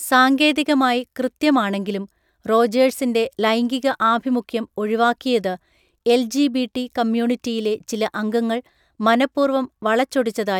സാങ്കേതികമായി കൃത്യമാണെങ്കിലും, റോജേഴ്സിന്റെ ലൈംഗിക ആഭിമുഖ്യം ഒഴിവാക്കിയത് എൽജിബിടി കമ്മ്യൂണിറ്റിയിലെ ചില അംഗങ്ങൾ മനഃപൂർവം വളച്ചൊടിച്ചതായി